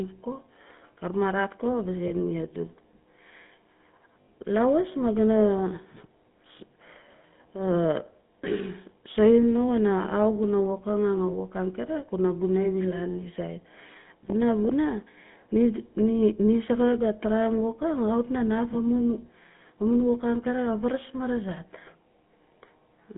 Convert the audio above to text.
ko ka ramarat ko ka vazae nia adu lawas gana soim nua wana how guna wokim a wok angkere kuna guna wilaan nizait. Panavuna ni soxo gatraim wokim kawit na naaf amun amun wok angkere ka varas marasart